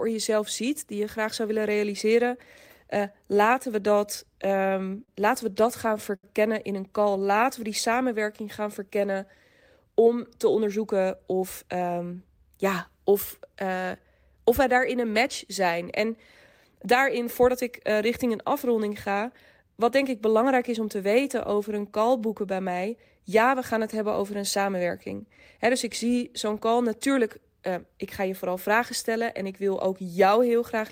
jezelf ziet die je graag zou willen realiseren. Eh, laten we dat Ehm, laten we dat gaan verkennen in een call. Laten we die samenwerking gaan verkennen om te onderzoeken of, ehm, ja, of, uh, of wij daarin een match zijn. En daarin, voordat ik eh, richting een afronding ga, wat denk ik belangrijk is om te weten over een call boeken bij mij. Ja, we gaan het hebben over een samenwerking. dus ik zie zo'n call natuurlijk. Eh, ik ga je vooral vragen stellen en ik wil ook jou heel graag